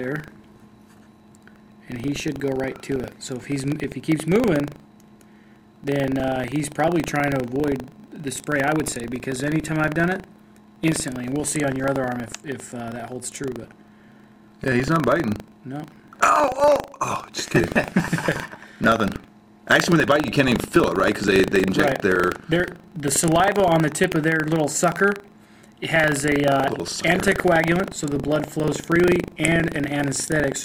there. And he should go right to it. So if he's if he keeps moving, then uh, he's probably trying to avoid the spray, I would say, because anytime I've done it, instantly. And we'll see on your other arm if, if uh, that holds true. But Yeah, he's not biting. No. Oh, oh, oh, just kidding. Nothing. Actually, when they bite, you can't even feel it, right? Because they, they inject right. their... their the saliva on the tip of their little sucker has a uh, anticoagulant, so the blood flows freely, and an anesthetic, so